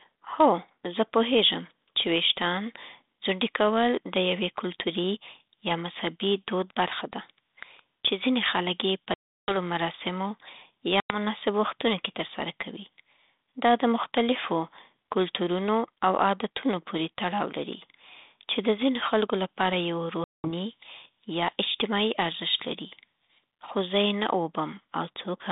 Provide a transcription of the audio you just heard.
هو، زه پوهیږم چې ویشتان ځونډی کول د یوه کلتوري یا مذهبي دود برخه ده، چې ځینې خلک یې په مراسمو یا مناسب وختونو کې ترسره کوي. دا د مختلفو کلتورونو او عادتونو پورې تړاو لري، چې د ځینو خلکو لپاره یو روحاني یا اجتماعی ارزښت لري. خو زه یی نه اوبم او څوک